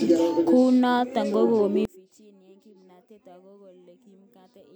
Kunotok kokimut Virginia eng kimnatet akot koit ole mikamet